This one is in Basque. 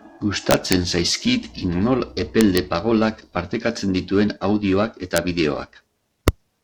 Gustatzen zaizkit Imanol Epelde Pagolak partekatzen dituen audioak eta bideoak.